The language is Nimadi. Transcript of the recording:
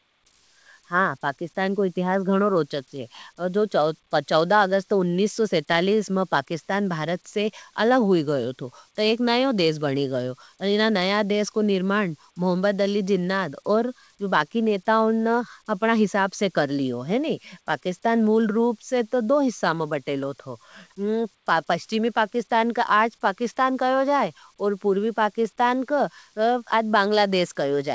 हाँ, पाकिस्तान को इतिहास गणो रोचक छे। जो चौदह अगस्त उननेस सौ सैंतालीस में पाकिस्तान भारत से अलग हुई गयो थो। तो एक नयों देश बनी गयो। इनना नया देश को निर्माण, मुहम्बद डली जिन्नाद और बाकी नेताओं ना अपना हिसाब से कर लियो। पाकिस्तान मुल रूप से तो दो हिसा में बटेलो थो। पश्चिमी पाकिस्तान को आज पाकिस्तान कहो जाएं, और पूर्वी पाकिस्तान को आज बांग्लादेश कहो जाए।